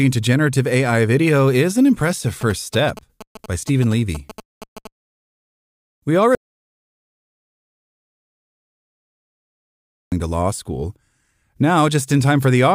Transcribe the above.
into generative AI video is an impressive first step by Steven Levy. We already going to law school. Now, just in time for the